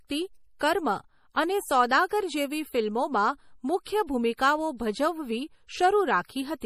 'કર્મ' અને 'સૌદાગર' જેવી ફિલ્મોમાં મુખ્ય ભૂમિકાઓ ભજવવી શરૂ રાખી હતી.